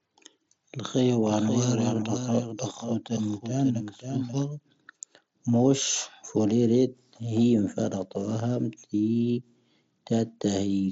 ʻⵇⴰⵢⵡⴰ ⴰⵏⵡⴰⵔ ⵉⵇⴷⵇⴰ ʻⴰⴽⴽoⵜⴰⵏ ʻⵎⴷⴰⵏⴰⵇ ʻⵙⵓⴼⴰⵔ. ⵎoⵙⵀ ⴼⵓⵍⵉⵔⵉⴷ ʻⵀⴻⴻⵎ ⴼⴰⴷⴰⵜⵡⴰ ⵀⴰⵎⴷⵉ. ⵜⴰⵜⵜⴰ ⵀⵉ